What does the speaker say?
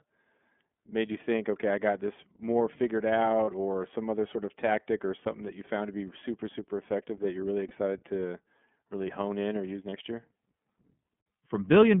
made you think, okay, I got this more figured out, or some other sort of tactic or something that you found to be super, super effective that you're really excited to really hone in or use next year? From billion